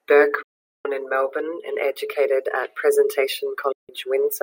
Burke in Melbourne and educated at Presentation College, Windsor.